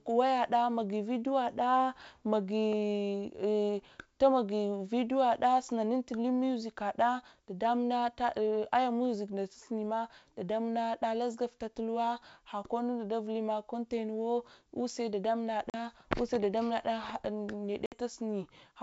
wayede magi video wada magi tamagi video wada tali music kada dadamungada aya music na sunime dadamun gada ala shigufla tulwa hakonu ma davuli mak inkenuwo use dadamungada use dadamungada need tusuni